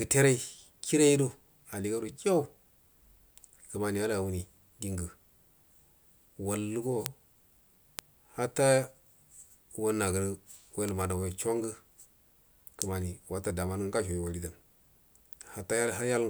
gəterai kirei gədo aligau rəjau kəmani ala auni dingə wallugo hata wanagərə welə manau wasongə utada man nga ngaso waridan hata har yal